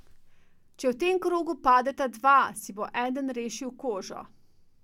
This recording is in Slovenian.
Če v tem krogu padeta dva, si bo eden rešil kožo.